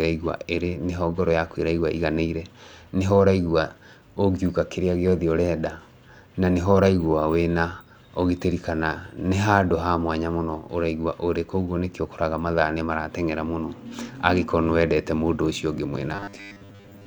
ĩraigua ĩrĩ, nĩho ngoro yaku ĩraigua ĩiganĩire, nĩho ũraigua ũngiuga kĩrĩa gĩothe ũrenda. Na nĩho ũraigua wĩna ũgĩtĩri kana nĩ handũ ha mwanya mũno ũraigua ũrĩ. Koguo nĩkĩo ũkoraga mathaa nĩ maratengera mũno angĩkorwo nĩ wendete mũndũ ũcio ũngĩ mwĩnake.